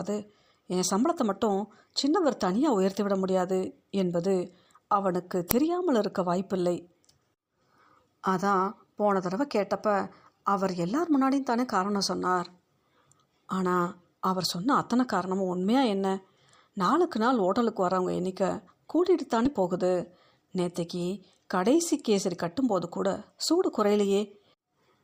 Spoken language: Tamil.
என் சம்பளத்தை மட்டும் சின்னவர் தனியாக உயர்த்தி விட முடியாது என்பது அவனுக்கு தெரியாமல் இருக்க வாய்ப்பில்லை அதான் போன தடவை கேட்டப்ப அவர் எல்லார் முன்னாடியும் தானே காரணம் சொன்னார் ஆனால் அவர் சொன்ன அத்தனை காரணமும் உண்மையாக என்ன நாளுக்கு நாள் ஹோட்டலுக்கு வரவங்க எண்ணிக்கை கூட்டிகிட்டு தானே போகுது நேற்றுக்கு கடைசி கேசரி கட்டும்போது கூட சூடு குறையிலையே